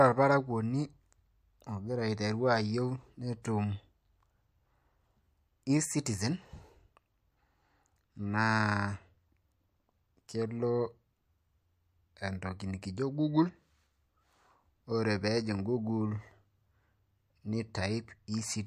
olparakuoni, ogira aiteru ayieu netum ecitizen, naa kelo entoki nikijo google. ore peelo google ni type entoki nikijo